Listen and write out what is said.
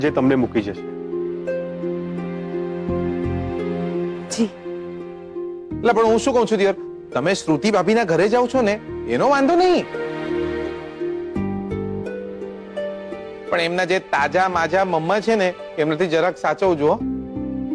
તમને મુકી જશે જી લે પણ હું શું કહું છું યાર તમે શ્રુતિ ભાભીના ઘરે જાવ છો ને એનો વાંધો નહીં પણ એમના જે તાજા માજા મમ્મા છે ને એમમાંથી જરક સાચવજો